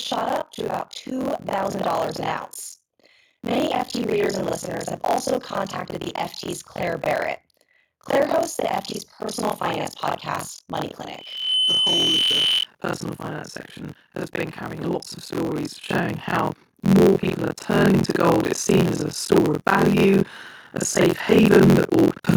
shot up to about $2,000 an ounce. Many FT readers and listeners have also contacted the FT's Claire Barrett. Claire hosts the FT's personal finance podcast, Money Clinic the whole of the personal finance section has been carrying lots of stories showing how more people are turning to gold. It's seen as a store of value, a safe haven that will